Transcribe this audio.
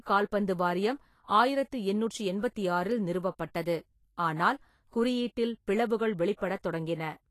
கால்பந்து வாரியம் ஆயிரத்து எண்ணூற்றி எண்பத்தி ஆறு நிறுவப்பட்டது, ஆனால் குறியீட்டில் பிளவுகள் வெளிப்படத் தொடங்கின.